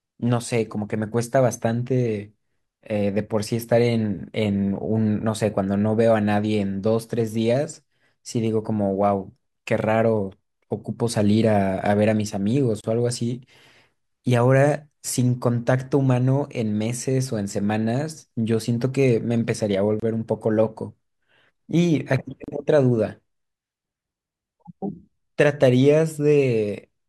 no sé, como que me cuesta bastante eh, de por sí estar en, en un, no sé, cuando no veo a nadie en dos, tres días, sí digo como, wow, qué raro, ocupo salir a, a ver a mis amigos o algo así. Y ahora, sin contacto humano en meses o en semanas, yo siento que me empezaría a volver un poco loco. Y aquí tengo otra duda. tratarías de,